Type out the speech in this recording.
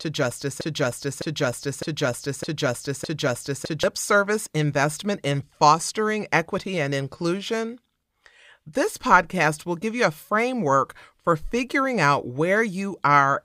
lip service investment in fostering equity and inclusion? This podcast will give you a framework for figuring out where you are